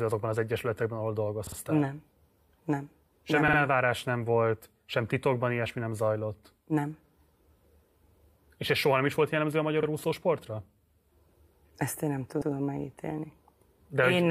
azokban az egyesületekben, ahol dolgoztál? Nem. Nem. Sem nem. elvárás nem volt, sem titokban ilyesmi nem zajlott? Nem. És ez soha nem is volt jellemző a magyar úszósportra? Ezt én nem tudom megítélni. De én